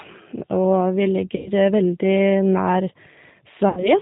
Og vi ligger veldig nær Sverige.